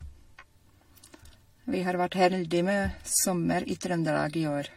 Vi har vært heldig med sommer i Trøndelag i år.